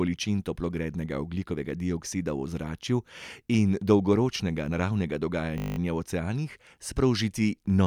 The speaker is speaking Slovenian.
količin toplogrednega ogljikovega dioksida v ozračju in dolgoročnega naravnega dogajanja v oceanih sprožiti